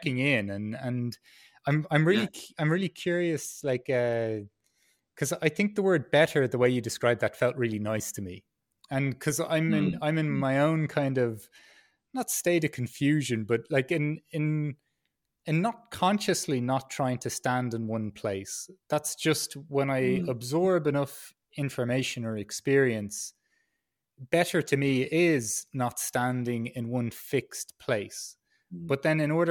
in, and and I'm I'm really yeah. I'm really curious, like, because uh, I think the word better, the way you described that, felt really nice to me, and because I'm mm. in I'm in mm. mm. my own kind of not state of confusion, but like in in and not consciously not trying to stand in one place. That's just when I mm. absorb enough information or experience. Better to me is not standing in one fixed place. Mm. But then, in order